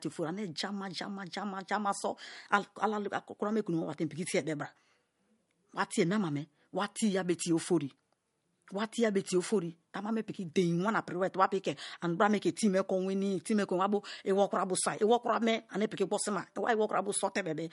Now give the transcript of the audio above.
tēe ōfōri ane jein ama, jei̠n ama so̠ alalibo kura me kulomabate i piki tēē bra wa tēe̠ mie ama me wa tēē ya be tēē ōfōri. Wa tēē ya be tēē ofōri te̠ ama me piki dein wana piriwee te wa piki ke ani bra me ke tēē me kon weni̠i tēē me kon weni̠i wabo iwo̠ kurabo soi, iwo kura me ane piki gbosima te wa iwo kura bo so te bebe-e